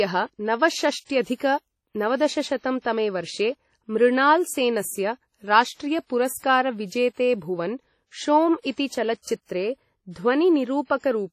नवषष्ट्यधिक नवदशशतं तमे वर्षे मृणाल् सेनस्य राष्ट्रियपुरस्कारविजेते भुवन् शोम् इति चलच्चित्रे ध्वनि निरूपकरूपेण